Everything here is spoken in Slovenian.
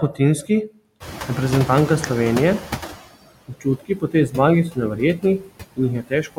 Hutinski, reprezentantka Slovenije: "Občutki po tej zmagi so neverjetni in jih je težko